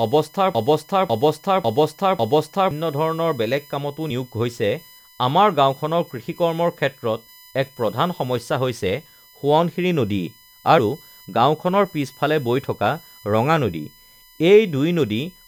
বিভিন্ন ধৰণৰ বেলেগ কামতো নিয়োগ হৈছে আমাৰ গাঁওখনৰ কৃষি কৰ্মৰ ক্ষেত্ৰত এক প্ৰধান সমস্যা হৈছে সোৱণশিৰি নদী আৰু গাঁওখনৰ পিছফালে বৈ থকা ৰঙা নদী এই দুই নদী